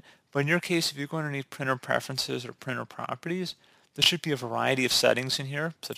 but in your case, if you're going to need printer preferences or printer properties, there should be a variety of settings in here, such